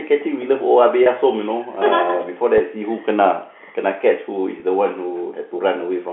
catching we love owa peya som you know ah before that see who kena kena catch who is the one who had to run away from